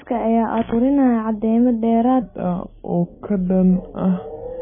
ayaa aruurinaya cadeymo dheeraad ah oo ka dhan ah